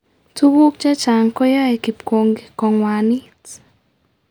Tuguk chechang koyoe kipkongi kong'wanit